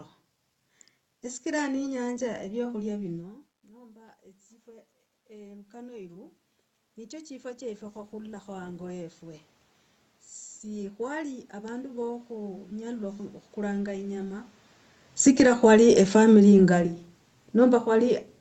sichra nenyanza vyakhulya vino, nomba echifwa lukano olukano, nicho chifwa cha efwe khwakhula hango wefwe. Si khwali avandu vakhunyelwa khukula inyama sikira khwali efamily ingali nomba khwali